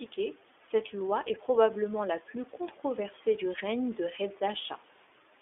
critiquée, cette loi est probablement la plus controversée du règne de Reza Shah.